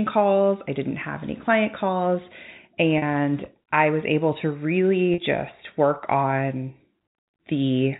calls, I didn't have any client calls. And I was able to really just work on the